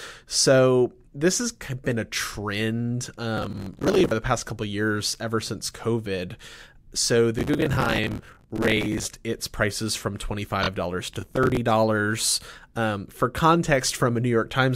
So this has been a trend um, really over the past couple years ever since covid so the guggenheim raised its prices from $25 to $30 um, for context from a new york times